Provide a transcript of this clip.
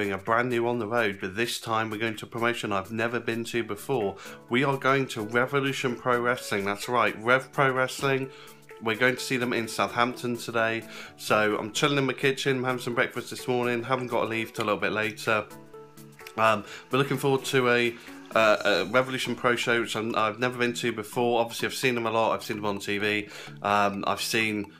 a brand new on the road, but this time we're going to a promotion I've never been to before. We are going to Revolution Pro Wrestling, that's right, Rev Pro Wrestling. We're going to see them in Southampton today, so I'm chilling in my kitchen, I'm having some breakfast this morning, haven't got to leave till a little bit later. Um, we're looking forward to a uh, Revolution Pro show, which i have never been to before. Obviously, I've seen them a lot. I've seen them on TV. Um, I've seen